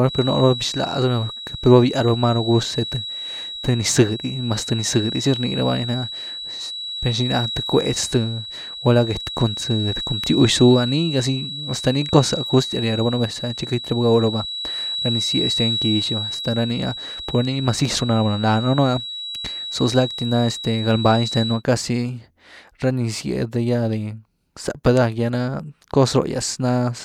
rawni, per nuu raba rbixlaaz raba lani, per vabía raba máru gust tche th-th niz zëdy, mas th niz-zëdy zy rnii raba lan’ah, ¿per xinía?, th bcwetz th, gulá gét cun zëdy cun btywx zuuh’ah nii gazy, hasta nii cos zack, gustyas ree raba nú vez tchi queity raba gaw raba ra nii zyed xten gyx gy’va, hasta ra nii’ah, pur ranii maziz ru naaraba na, danëenu ah ¿zoo zlack’ty naa este galbany xtennu? Casi ra nii sied ya de zapa cos roh’gyas naa